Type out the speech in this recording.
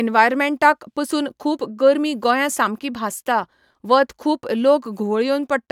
एनवायरमेंटाक पसून खूब गरमीं गोंया सामकी भाजता, वत खूब लोक घुवळ येवन पडटात.